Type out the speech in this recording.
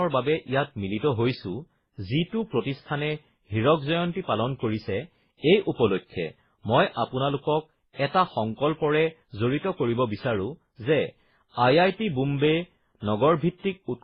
বাবে ইয়াত মিলিত হৈছো, যিটো প্ৰতিষ্ঠানে হীৰক জয়ন্তী পালন কৰিছে, এই উপলক্ষে মই আপোনালোকক এটা সংকল্পৰে জড়িত কৰিব বিচাৰো যে আইআইটি বোম্বে নগৰভিত্তিক